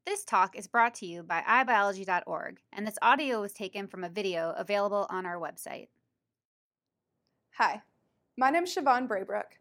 This talk is brought to you by iBiology.org, and this audio was taken from a video available on our website. Hi, my name is Siobhan Braybrook,